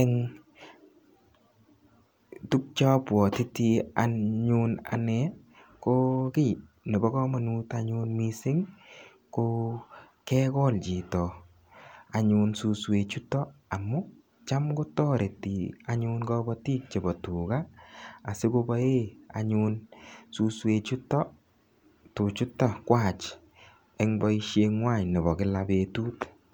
eng tukcheapwatiti anyun ni ko kiy nebo komonut anyun mising kokekol chito anyun susuek chutok . Ako cham kotoreti anyun kobotik chebo tuga asikopoe anyun susuek chuton tuchuta kwach eng boishet ng'wan nebo kila betut.